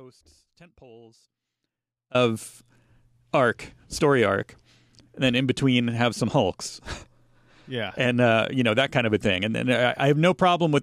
of arc story arc and then in between have some hulks yeah and uh, you know that kind of a thing and then I, I, have no problem with